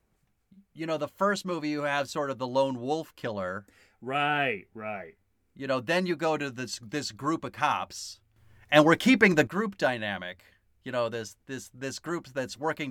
you know, the first movie you have sort of the lone wolf killer. Right, right. You know, then you go to this this group of cops and we're keeping the group dynamic. You know, this this this group that's working